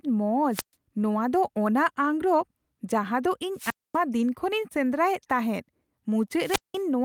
ᱢᱚᱡ ! ᱱᱚᱣᱟ ᱫᱚ ᱚᱱᱟ ᱟᱸᱜᱨᱚᱯ ᱡᱟᱦᱟ ᱫᱚ ᱤᱧ ᱫᱤᱱ ᱠᱷᱚᱱᱤᱧ ᱥᱮᱸᱫᱨᱟᱭᱮᱫ ᱛᱟᱦᱮᱸᱫ ᱾ ᱢᱩᱪᱟᱹᱫ